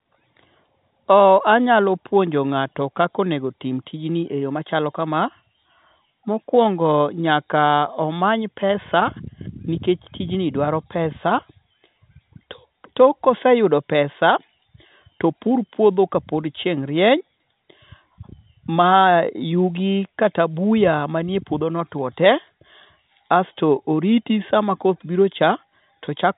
Anyalo puonjo ng'ato kaka onengo tim tijni e yo machalo kama. Mokwongo nyaka omany pesa nike tijni dwaro pesa. Tok koseyudo pesa to opur puodho ka pod chieng' rieny ma yugi kata buya manie puodhono otwo te. Asto oriti sama koth biro cha to ochak